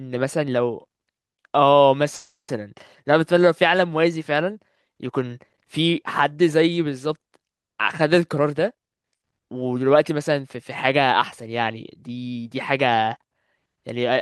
ان مثلا لو اه مثلا اللي انا بتمنى لو في عالم موازي فعلا يكون في حد زيي بالظبط خد القرار ده ودلوقتي مثلا في في حاجه احسن يعني دي دي حاجه يعني